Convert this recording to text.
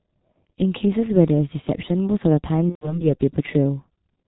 in cases where there is deception most of the time be a paper trail